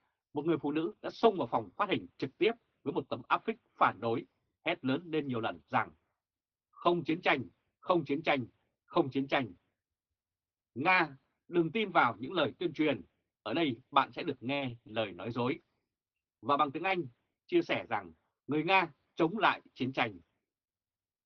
một người phụ nữ đã xông vào phòng phát hình trực tiếp với một tấm áp phích phản đối, hét lớn lên nhiều lần rằng không chiến tranh, không chiến tranh, không chiến tranh. Nga, đừng tin vào những lời tuyên truyền, ở đây bạn sẽ được nghe lời nói dối. Và bằng tiếng Anh, chia sẻ rằng người Nga chống lại chiến tranh.